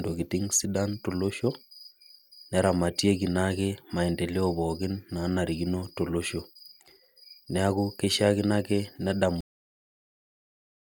ntokitin sidan tolosho neramatieki ntokitin nanarikino tolosho neaku kishaakino ake nedamuni